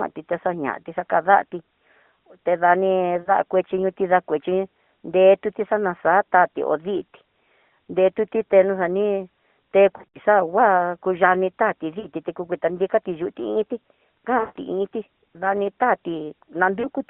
kuanti texañati xakadati, tedani dakuechi niuti ndakuchi nretuti xana xatati uditi nretuti teno xadi teno xangua takuyani tati dinti tekuku nrikati yuti kanti iti dani tati ndarukuti